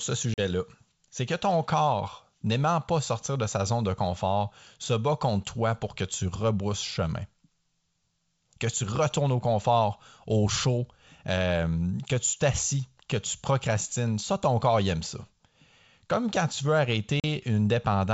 ce sujet-là, c'est que ton corps n'aimant pas sortir de sa zone de confort, se bat contre toi pour que tu rebrousses chemin. Que tu retournes au confort, au chaud, euh, que tu t'assis, que tu procrastines. Ça, ton corps, aime ça. Comme quand tu veux arrêter une